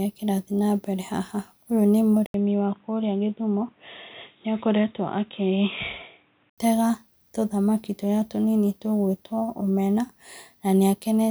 kĩratiĩ na mbere haha. Ũyũ nĩ mũrĩmi wa kũrĩa gĩthumo, nĩ akoretwo agĩtega tũthamaki tũrĩa tũnini tũgwĩtwo omena na nĩakenete